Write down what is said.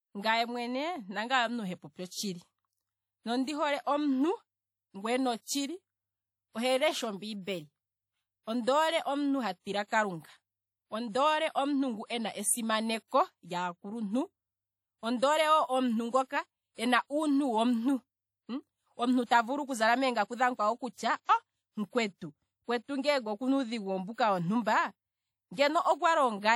Ngaye mwene nangaye omuntu hepopi otshili, ndele ondi hole omuntu ho popi otshili, ngweena otshili, ohandi lesha ombiimbeli, ondoole omuntu ngu hatila kalunga, ondoole omuntu ngu ena esimaneko lyaakuluntu, ondoole wo omuntu ngoka ena uuntu womuntu, omuntu ta vulu okuzala meengaku dhamukwawo kutya, mukwetu ngele okuna uudhigu wontumba, ngeno okwali ongaye